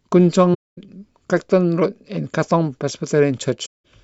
Kung Chong Clacton Road and Katong Presbyterian Church